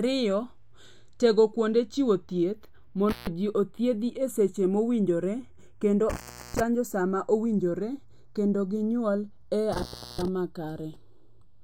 Ariyo, tego kuonde chiwo thieth mondo ji othiedhi e seche mowinjore kendo chanjo sama owinjore kendo ginyuol e makare.